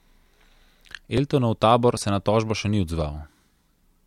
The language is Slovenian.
Eltonov tabor se na tožbo še ni odzval.